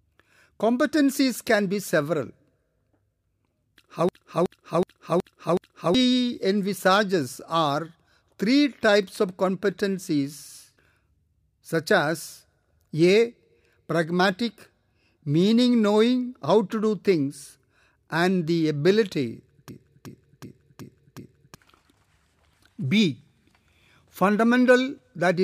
Competencies can be several. However, OBE envisages are three types of competencies such as A. Pragmatic, meaning knowing how to do things and the ability B. Fundamental, that